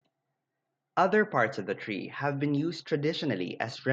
Other parts of the tree have been used traditionally as